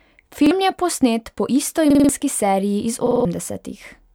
Film je posnet po istoimenski seriji iz osemdesetih.